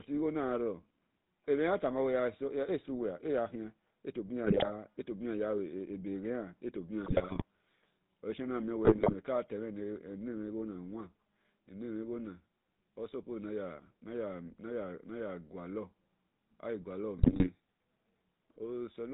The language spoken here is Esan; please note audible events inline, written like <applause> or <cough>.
buti igho nagharoe eyan tama uwe esuwewa etobiyan gha-khian ebeghen yan eyalor oleshiel men em katemhem nigho nawan enemhen ghona osuppose na-ya gualor <hesitation> osalobua